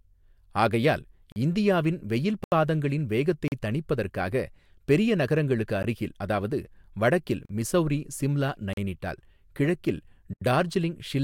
ஆகையால் இந்தியாவின் வெயில் பாதங்களின் வேகத்தை தனிப்பதற்காக பெரிய நகரங்களுக்கு அருகில் அதாவது வடக்கில் மிசௌரி சிம்லா நைனிடால் கிழக்கில் டாாஜிலிங்